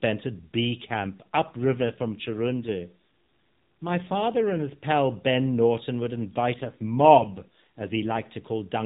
spent at B Camp upriver from Chirundu. My father and his pal Ben Norton would invite us mob, as he liked to call